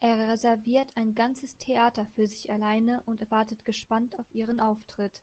Er reserviert ein ganzes Theater für sich alleine und wartet gespannt auf ihren Auftritt.